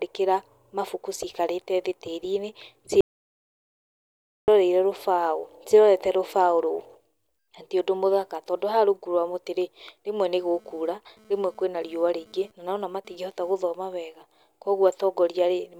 cirandĩkĩra mabũkũ cikarĩte thĩ tĩri-inĩ ciĩroreire rũbaũ, cirorete rũbaũ rũũ. Na ti ũndũ mũthaka, tondũ haha rũngũ rwa mũtĩrĩ, rwĩmwe nĩgũkũra, rwĩmwe kwĩna riũa rĩingĩ na nĩwona matingĩhota gũthoma wega, kũogũo atongoriarĩ,